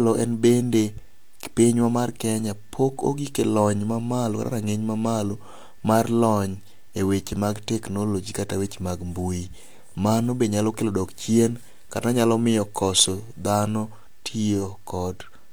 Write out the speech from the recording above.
en bende pinywa mar kenya pok ogik e lony mamalo rang'iny mamalo mar weche mar technology kata weche mag mbui. Mano be nyalo kelo dok chien kata nyalo miyo koso dhano tiyo kod